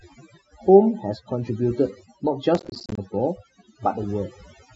home has contributed not just to Singapore but the world